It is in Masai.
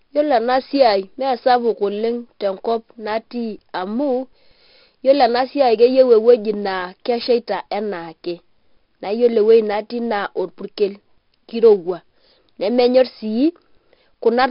Yiolo enasiai mesapuk oleng tenkop natii amu, yiolo enasiai keyieu ewueji naa keshaita enaake. Na yiolo ewoi natii naa orpukel. Kirowua, nemenyor si kuna